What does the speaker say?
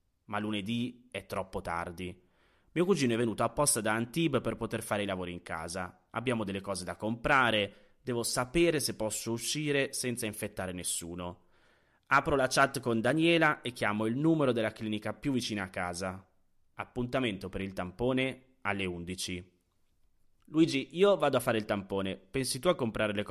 Ma lunedì è troppo tardi. Mio cugino è venuto apposta da Antibes per poter fare i lavori in casa. Abbiamo delle cose da comprare, devo sapere se posso uscire senza infettare nessuno. Apro la chat con Daniela e chiamo il numero della clinica più vicina a casa. Appuntamento per il tampone alle 11. Luigi, io vado a fare il tampone. Pensi tu a comprare le